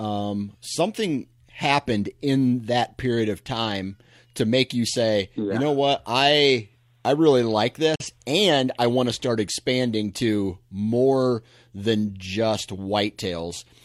Um, something happened in that period of time to make you say, yeah. you know what, I I really like this, and I want to start expanding to more than just whitetails.